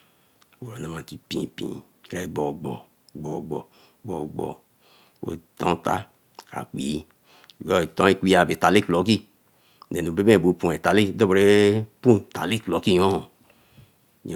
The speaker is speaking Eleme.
nga nama pien pien kere gbogbo gbogbo gbogbo a ton tar a fui because a tar clocki bae ton aqui, nonu baba bo bae ton talle ra pon otalle clocki yeon.